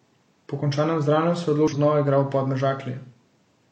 Po končanem zdravljenju se je odločil, znova igral v Podmežakli.